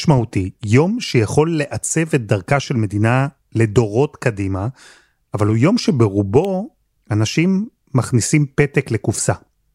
משמעותי, יום שיכול לעצב את דרכה של מדינה לדורות קדימה, אבל הוא יום שברובו אנשים מכניסים פתק לקופסה.